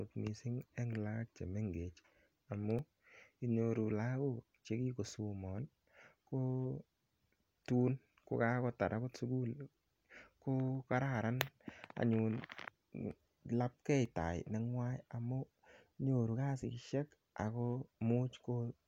mising en lagok che mengechen amun inyoru lagok che kigosoman kotin ko kagotar agot sukul, ko kararan anyun lapkei tai nenywan amun nyoru kasishek ago imuch ko